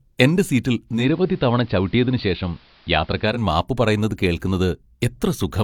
എന്റെ സീറ്റിൽ നിരവധി തവണ ചവിട്ടിയതിനുശേഷം യാത്രക്കാരൻ മാപ്പ് പറയുന്നത് കേൾക്കുന്നത് എത്ര സുഖം!